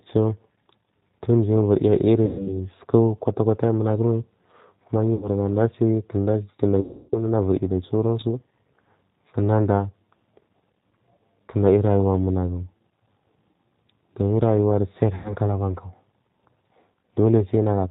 chu kuh mji variyi suku kwata kwata aiyi munagu mal kuma yu ivury gadasi kuda sundudamriyu da sauransu kuɗa anda kuɗa aiyi rayuwa munagu un rayuwa sai ari hankal abanku dole sai nagu